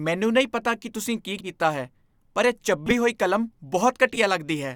ਮੈਨੂੰ ਨਹੀਂ ਪਤਾ ਕਿ ਤੁਸੀਂ ਕੀ ਕੀਤਾ ਹੈ ਪਰ ਇਹ ਚੱਬੀ ਹੋਈ ਕਲਮ ਬਹੁਤ ਘਟੀਆ ਲੱਗਦੀ ਹੈ।